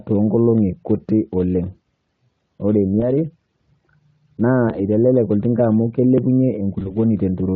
toonkolong'i kuti oleng'. Ore eniare naa eitelelek oltinga amu keilepunye enkulukuoni tenturoto